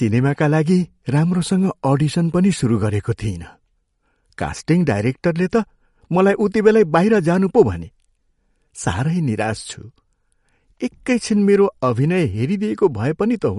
सिनेमाका लागि राम्रोसँग अडिसन पनि सुरु गरेको थिइनँ, कास्टिङ डाइरेक्टरले त मलाई उतिबेलै बाहिर जानु पो भने। साह्रै निराश छु। एकै छिन मेरो अभिनय हेरिदिएको भए पनि त